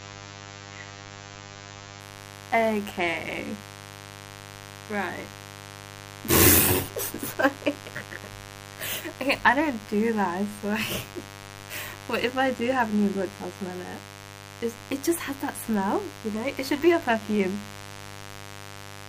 Okay, right. Sorry. Okay, I don't do that. So, like, well, if I do have new books, I'll smell it. It's, it just has that smell, you know? It should be a perfume.